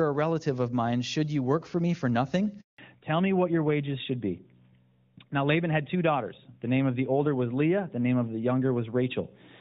a relative of mine, should you work for me for nothing? Tell me what your wages should be. Now, Laban had two daughters. The name of the older was Leah, the name of the younger was Rachel.